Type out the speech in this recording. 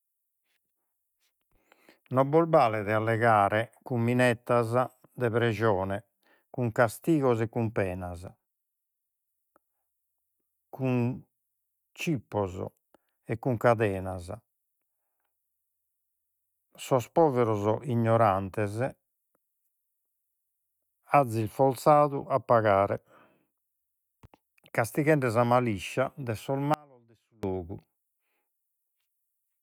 non bos balet allegare cun minettas de prejone, cun gastigos e cun penas, cun cippos e cun cadenas, sos poveros ignorantes azis forzadu a pagare. Castighende sa maliscia de sos malos logu